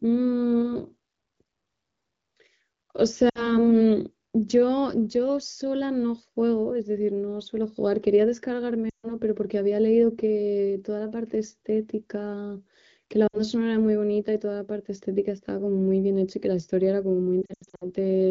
Mm, O sea, mm, yo, yo sola no juego, es decir, no suelo jugar. Quería descargarme pero porque había leído que toda la parte estética, que la sonora era muy bonita y toda la parte estética estaba como muy bien hecha y que la historia era como muy interesante